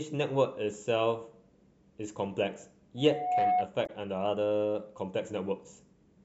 network itself is complex yet can affect and other complex networks